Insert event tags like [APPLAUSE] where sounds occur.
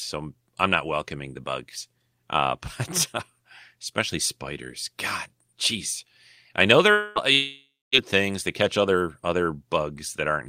so I'm not welcoming the bugs. Uh, [LAUGHS] but uh, especially spiders. God, jeez. I know they're hell. You good things. They catch other other bugs that aren't